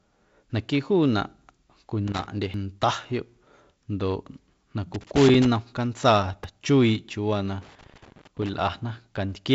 naquiiꞌ juunaꞌ cwinaⁿꞌndye ndayoꞌ ndoꞌ na cwii cwii nnom cantsaa tjachuiiꞌ chiuuwaa na cwilꞌana